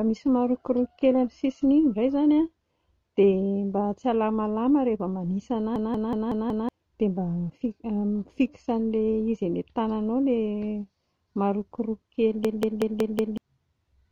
misy marokoroko kely amin'ny sisiny iny indray izany a, dia mba tsy halamalama rehefa manisa an'azy dia mba mifixe an'ilay izy eny an-tananao ilay marokoroko kely